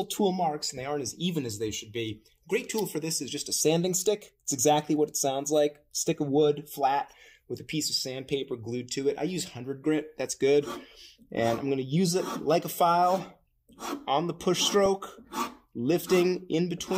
tool marks and they aren't as even as they should be. Great tool for this is just a sanding stick. It's exactly what it sounds like. Stick of wood, flat, with a piece of sandpaper glued to it. I use 100 grit, that's good. And I'm gonna use it like a file on the push stroke lifting in between